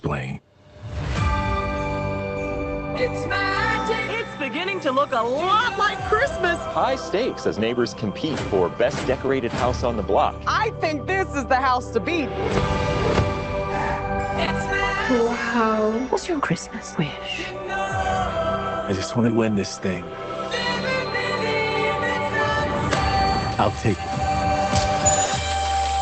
explain. It's magic. It's beginning to look a lot like Christmas. High stakes as neighbors compete for best decorated house on the block. I think this is the house to beat. It's Wow. What's your Christmas wish? I just want to win this thing. I'll take it.